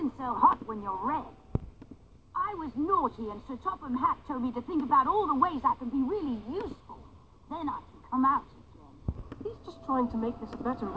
isn't so hot when you're red. I was naughty and Sir Topham Hatt told me to think about all the ways I can be really useful. Then I can come out trying to make this a better